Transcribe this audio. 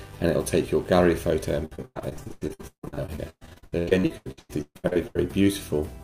And it'll take your gallery photo and put that as this little thumbnail here. So again, you can achieve these very, very beautiful